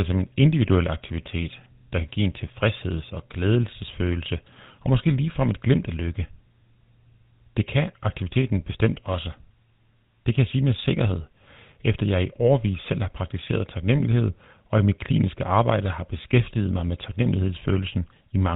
det som en individuel aktivitet, der kan give en tilfredsheds- og glædelsesfølelse, og måske ligefrem et glimt af lykke. Det kan aktiviteten bestemt også. Det kan jeg sige med sikkerhed, efter jeg i årvis selv har praktiseret taknemmelighed og i mit kliniske arbejde har beskæftiget mig med taknemmelighedsfølelsen i mange